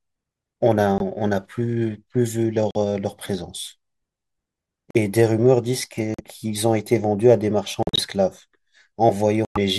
on a, on n'a plus, plus vu leur, euh, leur présence. Et des rumeurs disent que- qu'ils ont été vendus à des marchands d'esclaves, envoyés en